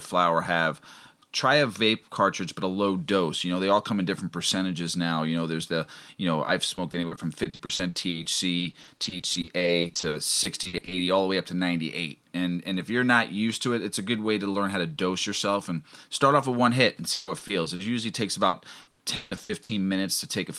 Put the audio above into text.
flower have try a vape cartridge but a low dose you know they all come in different percentages now you know there's the you know i've smoked anywhere from 50% thc thca to 60 to 80 all the way up to 98 and and if you're not used to it it's a good way to learn how to dose yourself and start off with one hit and see how it feels it usually takes about 10 to 15 minutes to take